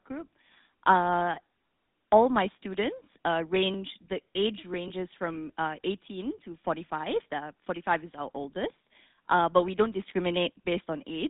Group. Uh, all my students uh, range, the age ranges from uh, 18 to 45. The 45 is our oldest. Uh, but we don't discriminate based on age.